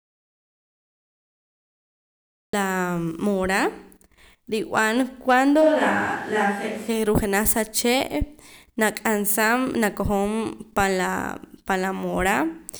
la moora rib'an cuando laa la je'je' ruu jenaj sa chee' nak'ansaam nakojom pan la pan laa moora